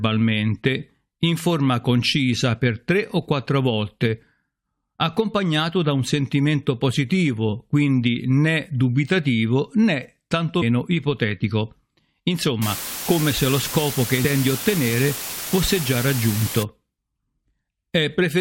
verbalmente in forma concisa per tre o quattro volte, accompagnato da un sentimento positivo, quindi né dubitativo né tantomeno ipotetico. Insomma, come se lo scopo che intendi ottenere fosse già raggiunto. È